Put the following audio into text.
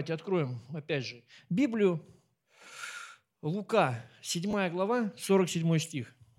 откроем, опять же, Библию. Лука, 7 глава, 47 стих.